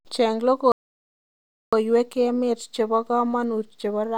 Cheng logoywek emet chebo kamanuut chebo